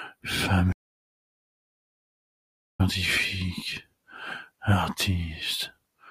familles, scientifiques, artistes